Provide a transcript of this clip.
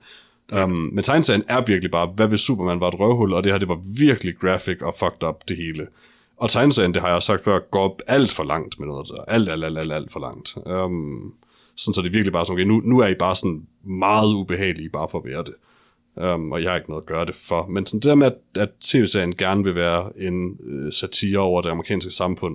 Mm. Um, men tegneserien er virkelig bare, hvad hvis Superman var et røvhul, og det her det var virkelig graphic og fucked up det hele. Og tegneserien, det har jeg også sagt før, går alt for langt med noget der. Alt, alt, alt, alt, alt for langt. Um, sådan så det er virkelig bare sådan, okay, nu, nu er I bare sådan meget ubehagelige bare for at være det. Um, og jeg har ikke noget at gøre det for. Men sådan det der med, at, at tv-serien gerne vil være en øh, satire over det amerikanske samfund,